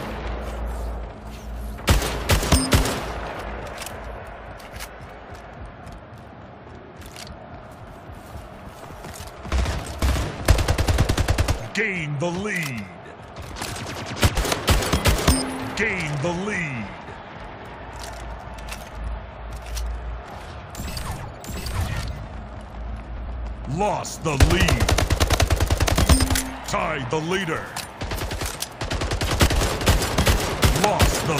Gain the lead. Gain the lead. Lost the lead. Tied the leader. Lost